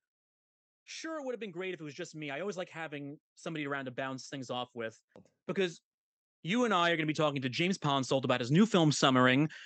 sure it would have been great if it was just me, I always like having somebody around to bounce things off with. Because you and I are going to be talking to James Ponsoldt about his new film Summering,